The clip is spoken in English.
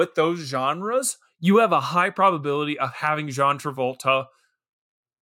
with those genres, you have a high probability of having John Travolta